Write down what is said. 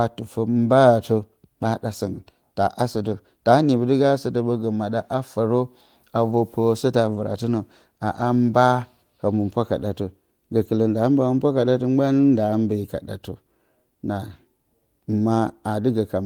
kwa-tɨfǝ mbaatǝ taa ɗa sǝngɨn. Taa asǝ dǝ ɓǝ gǝ maɗa a vor pǝrǝsǝtǝ a vɨratɨnǝ, a a mba hǝmɨnpwa ka ɗatǝ. Gǝkɨlǝ ndaa mba hǝmɨnpwa ka ɗatǝ mgban, ndaa mbe ka ɗatǝ. Na ma aa dɨ gǝ ka